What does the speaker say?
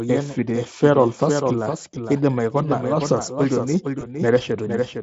emuoyian ePeripheral vascular keidim aikuna ulcers olchoni meteshetunye.